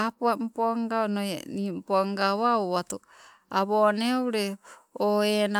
nga onoi awa owatu, awone ule o enang